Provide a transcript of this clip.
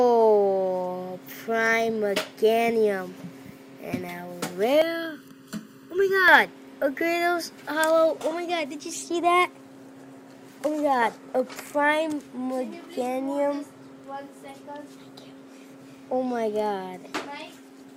Oh, Prime Meganium. And our rare. Oh my god! A Gyarados holo. Oh my god, did you see that? Oh my god, a prime meganium. Oh my god.